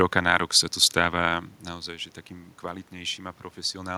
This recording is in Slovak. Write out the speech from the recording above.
roka na rok sa to stáva naozaj že takým kvalitnejším a profesionálnejším